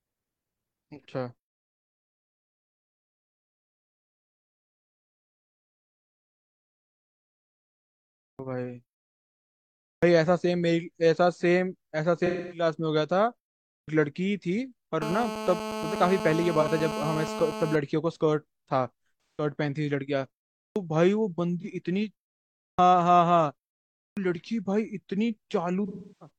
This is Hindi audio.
अच्छा ओ भाई भाई ऐसा सेम मेरी ऐसा सेम ऐसा सेम क्लास में हो गया था एक लड़की थी और ना तब मतलब काफी पहले की बात है जब हमें स्क- तब लड़कियों को स्कर्ट था पहनती थी लड़कियां तो भाई वो बंदी इतनी हाँ हाँ हाँ लड़की भाई इतनी चालू